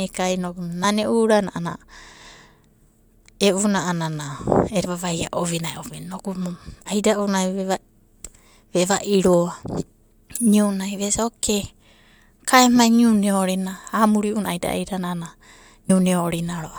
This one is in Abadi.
kai inoku nana e'u urana e'una a'anana eda vavaia ovinai ovinai aida'unai veva iroa niunai vesia okei ka emai niuna eorina amuri'una aida aida nana niuna eorina ro'ava